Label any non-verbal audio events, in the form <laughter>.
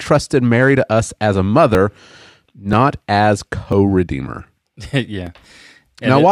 entrusted Mary to us as a mother, not as co redeemer. <laughs> yeah. And now, it, why